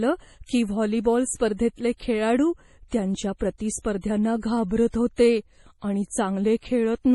आलं की व्हॉलीबॉल स्पर्धेतले खेळाडू त्यांच्या प्रतिस्पर्ध्यांना घाबरत होते आणि चांगले खेळत